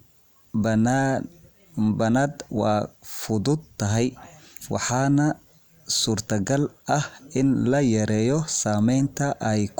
ah waa fududahay, waxaana suurtagal ah in la yareeyo saameynta ay